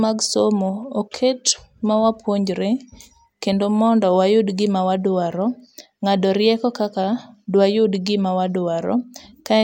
mag somo oket mawapuonjre kendwamondo wayud gima wadwaro, ng'ado rieko kaka dwayud gima wadwaro kaeto